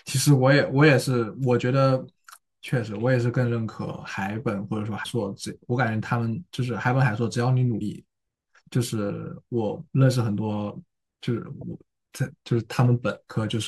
其实我也我也是，我觉得确实我也是更认可海本或者说海硕这，我感觉他们就是海本海硕，只要你努力，就是我认识很多，就是我在就是他们本科就是